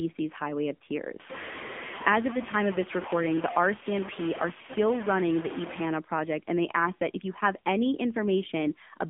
BC's Highway of Tears. As of the time of this recording, the RCMP are still running the E-PANA project, and they ask that if you have any information